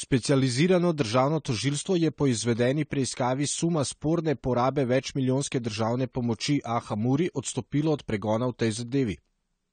Specializirano državno tožilstvo je po izvedeni preiskavi suma sporne porabe večmilijonske državne pomoči Aha Muri odstopilo od pregona v tej zadevi.